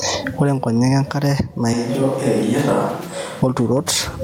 ore nkonyek enkare naijo ireyiata olturot